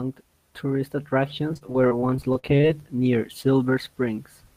tourist attractions were once located near Silver Springs.